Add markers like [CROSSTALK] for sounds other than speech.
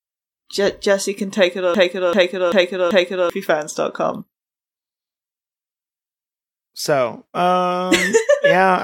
Je- Jesse can take it or creepyfans.com. So, um, [LAUGHS] yeah, I